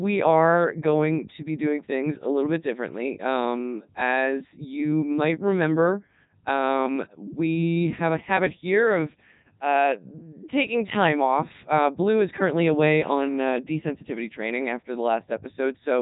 we are going to be doing things a little bit differently. Um, as you might remember, um, we have a habit here of uh, taking time off. Uh, Blue is currently away on uh, desensitivity training after the last episode, so